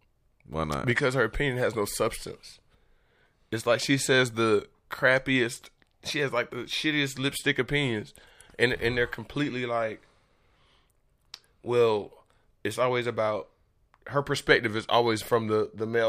Why not? Because her opinion has no substance. It's like she says the crappiest she has like the shittiest lipstick opinions, and and they're completely like, well, it's always about her perspective is always from the the male